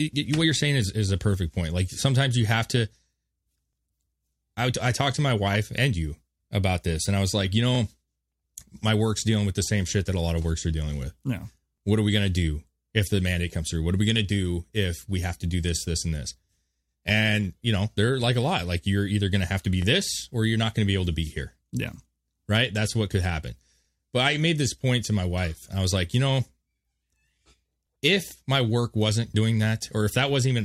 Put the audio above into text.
you, what you're saying is is a perfect point. Like, sometimes you have to. I, I talk to my wife and you about this, and I was like, you know, my work's dealing with the same shit that a lot of works are dealing with. Yeah. What are we gonna do if the mandate comes through? What are we gonna do if we have to do this, this, and this? And you know, they're like a lot. Like you're either gonna have to be this, or you're not gonna be able to be here. Yeah. Right. That's what could happen. But I made this point to my wife. I was like, you know, if my work wasn't doing that, or if that wasn't even